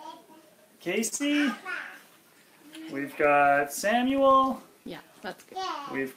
Casey. We've got Samuel. Yeah, that's good. We've